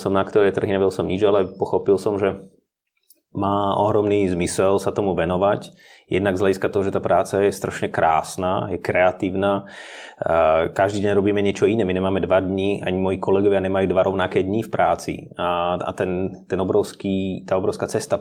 som, na ktoré trhy, nevedel som nič, ale pochopil som, že má ohromný zmysel sa tomu venovať. Jednak z hľadiska toho, že tá práca je strašne krásna, je kreatívna. Každý deň robíme niečo iné. My nemáme dva dní, ani moji kolegovia nemajú dva rovnaké dní v práci. A, a ten, ten obrovský, tá obrovská cesta